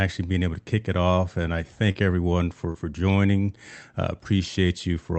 actually being able to kick it off, and I thank everyone for for joining. Uh, appreciate you for